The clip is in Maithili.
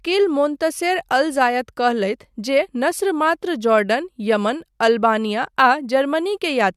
ओकील मोंतासेर अल ज़ायत कहलथि जे नस्र मात्र जॉर्डन, यमन, अल्बानिया आ जर्मनी के यात्रा